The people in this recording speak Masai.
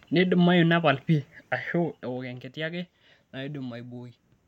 Neidimayu nepal pii aashu ewok enkiti ake naidim aibooi.